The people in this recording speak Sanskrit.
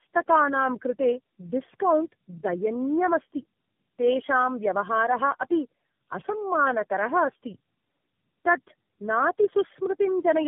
पुस्तकानां कृते डिस्कौण्ट् दयनीयम् अस्ति, तेषां व्यवहारः अपि असम्मानकरः अस्ति। तत् नाति सुस्मृतिं जनयति।